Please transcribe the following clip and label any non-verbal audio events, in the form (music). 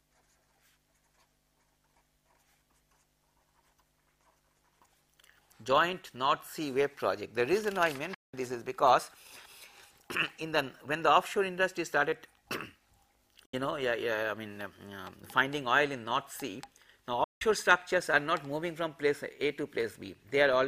joint North Sea wave project. The reason I mention this is because (clears throat) in the when the offshore industry started (clears throat) you know yeah, yeah, I mean um, finding oil in North Sea now offshore structures are not moving from place A to place B they are